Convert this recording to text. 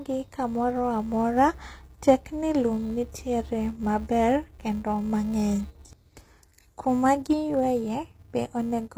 kamoro amaro tek ni lum nitiere maber kendo mag'eny. Kuma gi yweye be onengo